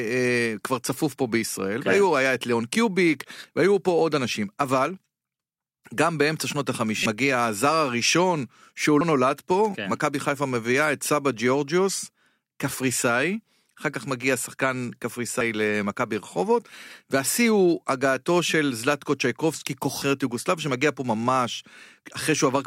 אה, כבר צפוף פה בישראל, כן. והיו, היה את ליאון קיוביק, והיו פה עוד אנשים, אבל גם באמצע שנות החמישים מגיע הזר הראשון שהוא לא נולד פה, כן. מכבי חיפה מביאה את סבא ג'ורג'יוס, קפריסאי, אחר כך מגיע שחקן קפריסאי למכבי רחובות, והשיא הוא הגעתו של זלטקו צ'ייקובסקי, כוכב נבחרת יוגוסלב, שמגיע פה ממש אחרי שהוא עבר